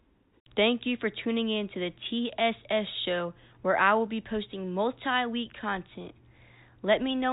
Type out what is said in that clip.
Thank you for tuning in to the TSS show where I will be posting multi week content. Let me know